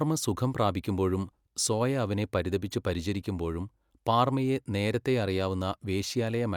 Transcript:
സുഖം പ്രാപിക്കുമ്പോഴും സോയ അവനെ പരിതപിച്ച് പരിചരിക്കുമ്പോഴും പാർമയെ നേരത്തെ അറിയാവുന്ന വേശ്യാലയ